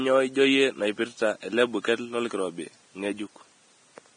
Kainyoo ijo iyie naipirta ele buket lolkirobi ng'gejuk?